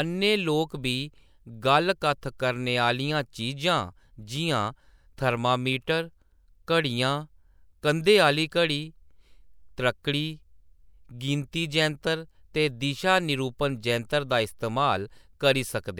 अ'न्ने लोक बी गल्ल-कत्थ करने आह्‌‌‌लियां चीजां जिʼयां थरमामीटर, घड़ियां, कंधै आह्‌ली घड़ी, त्रक्कड़ी, गिनती-जैंतर ते दिशा निरूपण जैंतर दा इस्तेमाल करी सकदे